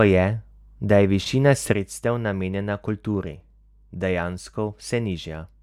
je, da je višina sredstev, namenjena kulturi, dejansko vse nižja.